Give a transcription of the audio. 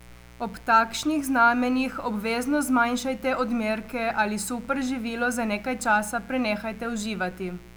Ob takšnih znamenjih obvezno zmanjšajte odmerke ali superživilo za nekaj časa prenehajte uživati.